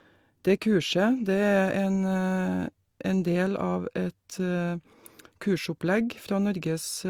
Det kurset, det er en en del av et kursopplegg fra Norges